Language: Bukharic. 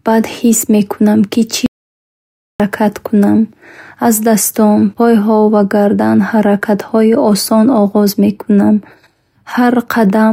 Баъд ҳис макунам ки чӣ ҳаракат кунам, Ҳаракатҳои содда ва вучуд меоянд. Аз дастон, пойҳо ва гардан ҳаракатҳои осон оғоз мекунам Ҳар қадамро